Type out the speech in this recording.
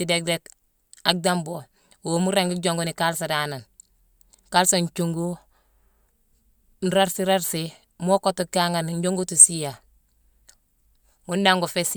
déck-déck akdambu. Woo mu ringi jonguni kaalesé danane; kaalesé nthiuugu, nrarsi-rarsi. Moo kottu kan njongutu siiya. ghune dan ngoo féé